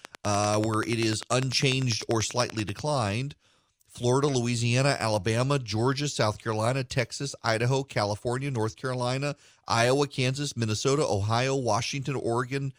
uh, where it is unchanged or slightly declined Florida, Louisiana, Alabama, Georgia, South Carolina, Texas, Idaho, California, North Carolina, Iowa, Kansas, Minnesota, Ohio, Washington, Oregon,